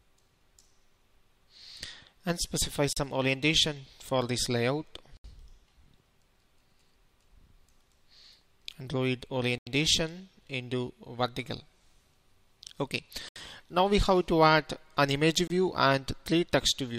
and specify some orientation for this layout and orientation into vertical okay now we have to add an image view and three text